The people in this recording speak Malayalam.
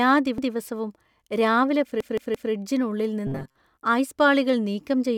ദിവസവും രാവിലെ ഫ്രിഡ്ജിനുള്ളിൽ നിന്ന് ഐസ് പാളികൾ നീക്കം